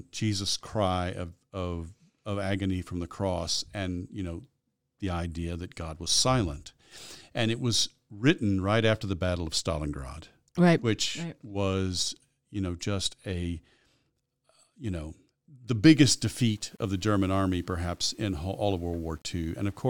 Jesus' cry of, of of agony from the cross, and you know, the idea that God was silent and it was written right after the Battle of Stalingrad, right, which right. was you know just a you know the biggest defeat of the German army perhaps in all of World War II, and of